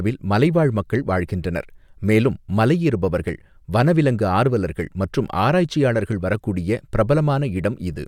அளவில் மலைவாழ் மக்கள் வாழ்கின்றனர், மேலும் மலையேறுபவர்கள், வனவிலங்கு ஆர்வலர்கள் மற்றும் ஆராய்ச்சியாளர்கள் வரக்கூடிய பிரபலமான இடம் இது.